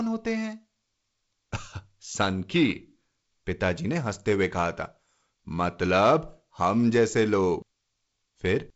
होते हैं सनकी पिताजी ने हंसते हुए कहा था मतलब हम जैसे लोग फिर